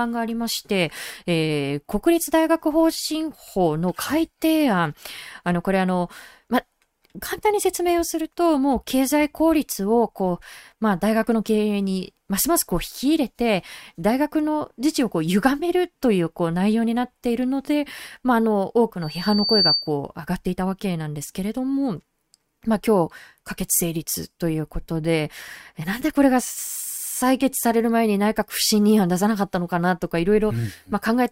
案がありまして、えー、国立大学法人法の改定案、あのこれあの。簡単に説明をするともう経済効率をこう、まあ、大学の経営にますますこう引き入れて大学の自治をこう歪めるというこう内容になっているので、まあ、あの多くの批判の声がこう上がっていたわけなんですけれども、まあ、今日可決成立ということでえなんでこれが採決される前に内閣不信任案出さなかったのかなとかいろいろ考え